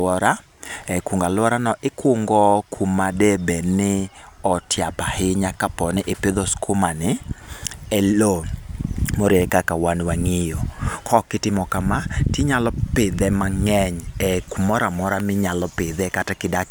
aluora , e kungo aluorano ikungo kuma da bedni otiap ahinya kapo ni ipidho skumani elo moriere kaka wan wang'iyo. Kokitimo kama, tinyalo pidhe mang'eny e kumoro amora minyalo pidhe kata kidak